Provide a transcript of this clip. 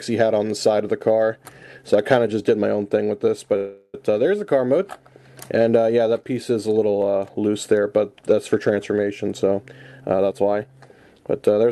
he had on the side of the car. So I kind of just did my own thing with this, but uh, there's the car mode. And uh, yeah, that piece is a little uh, loose there, but that's for transformation, so uh, that's why. But uh, there's